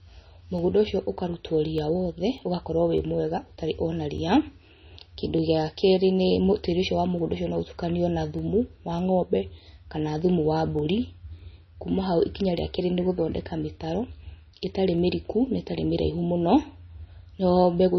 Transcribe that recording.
mũgũnda ũcio ũkarutwo ria wothe ũgakorwo wĩ mwega ũtarĩ ona ria. Kĩndũ gĩa keerĩ nĩ mũtĩrĩ ũcio wa mũgũnda ũcio no ũtukanio na thumu wa ng'ombe kana thumu wa mbũri. Kuuma hau ikinya rĩa keerĩ nĩ gũthondeka mĩtaro ĩtarĩ mĩriku na ĩtarĩ mĩraihu mũno nĩho mbegũ